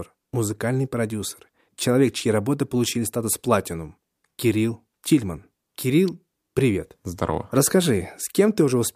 музыкальный продюсер, человек, чьи работы получили статус платинум, Кирилл Тильман. Кирилл Привет. Здорово. Расскажи, с кем ты уже успел